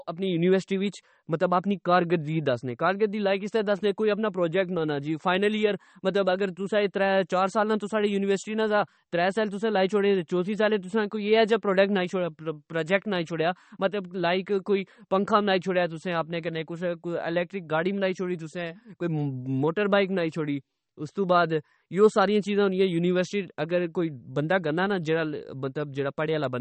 اپنی یونیورسٹی وچ مطلب اپنی کارکردگی دسنے کارکردگی لائک کسطرع دسنے کوئی اپنا پروجیکٹ بنانا جی فائنل ایئراگر تسا ترہ چار سال نا تسا نی یونیورسٹی نا سا ترہ سال تسالائی شوچے تہ چوتھے سال تسا ایہ جا پروجیکٹ بنائی چھوڑیا مطلب لائک کوئی پنجھا بنائی چھوڑیا ,کوئی ایلیکٹرک گاڑی بنائی چھوری تسا کوئی موٹربائک بنائی چھوڑی .استو بعد یو ساریاں چیزاں ہونیا یونیورسٹی اگر کوئی بندا گنا نا جیڑا کوئی پڑنے آلا